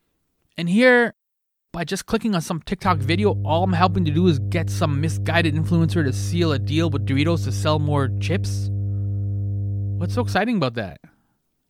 And here, by just clicking on some TikTok video, all I'm helping to do is get some misguided influencer to seal a deal with Doritos to sell more chips. What's so exciting about that?